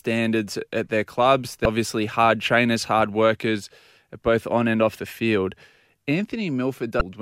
standards at their clubs. They're obviously hard trainers, hard workers, both on and off the field. Anthony Milford mold